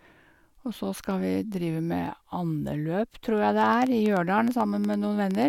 Og så skal vi drive med andeløp, tror jeg det er, i Ljørdalen sammen med noen venner.